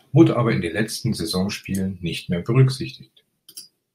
wurde aber in den letzten Saisonspielen nicht mehr berücksichtigt.